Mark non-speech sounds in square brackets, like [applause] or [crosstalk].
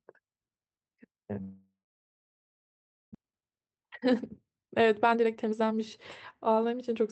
[laughs] Evet ben direkt temizlenmiş aldığım için çok